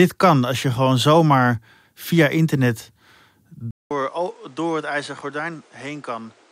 dit kan, als je gewoon zomaar via internet door, door het IJzeren Gordijn heen kan,